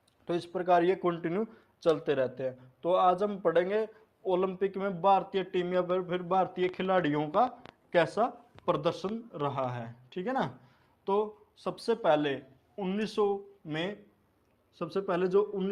तो इस प्रकार ये कंटिन्यू चलते रहते हैं तो आज हम पढ़ेंगे ओलंपिक में भारतीय टीम या फिर भारतीय खिलाड़ियों का कैसा प्रदर्शन रहा है ठीक है ना तो सबसे पहले 1900 में सबसे पहले जो